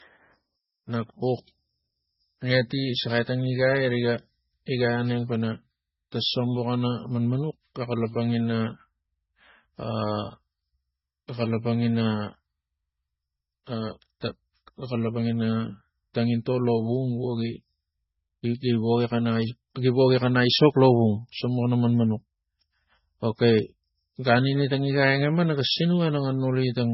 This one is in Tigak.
Nak buk ngeti saxai tang igai riga igai aneng pana ta sombuxan manmanux ga xaiapang ina ah ga xaiapang ina ah ta xaiapang ma tangintol lovung vogi gi- gi vogi xana aisok lovung sobuxana kain manmanux? Ok gan ini tang igaiang ga ima ngaga sinuk enaga noli tang